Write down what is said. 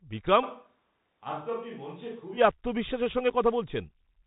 বিক্রম! আজ তো আপনি মঞ্চে খুবই আত্মবিশ্বাসের সঙ্গে কথা বলেছেন!